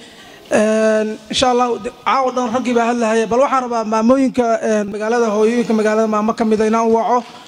insha allah caawo dhan raggii baa hadlahaya bal waxaan rabaa maamooyinka magaalada hooyooyinka magaalada maamo ka mida ah inaan u waco